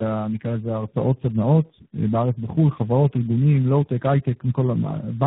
נקרא לזה הרצאות, סדנאות, בארץ בחו"ל, חברות, ארגונים, לואו-טק, הייטק, מכל הבנקים,